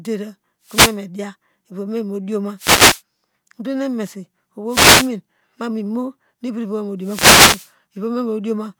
nemo mesu owei obreyin me mono ivom womodioma kom